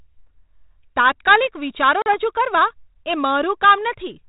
તાત્કાલિક વિચારો રજૂ કરવા એ મારું કામ નથી.